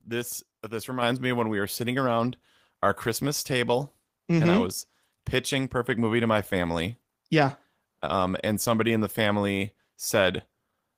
this this reminds me when we were sitting around our Christmas table, mm-hmm. and I mm-hmm. was pitching Perfect Movie to my family. Yeah. Um, and somebody in the family said,